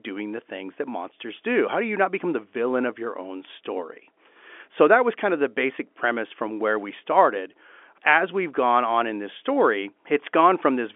doing the things that monsters do? How do you not become the villain of your own story? So that was kind of the basic premise from where we started as we've gone on in this story, it's gone from this